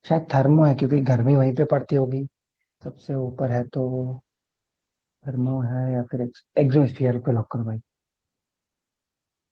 शायद थर्मो है क्योंकि गर्मी वहीं पे पड़ती होगी सबसे ऊपर है तो थर्मो है या फिर एक्सोस्फीयर को लॉक करो भाई